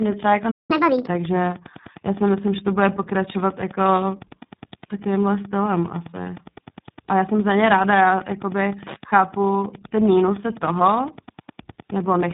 mě třeba jako nebaví, takže já si myslím, že to bude pokračovat jako takovýmhle stylem asi. A já jsem za ně ráda, já jakoby chápu ty mínusy toho, nebo nechci